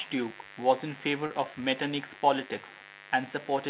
Archduke was in favour of Metternich's politics and supported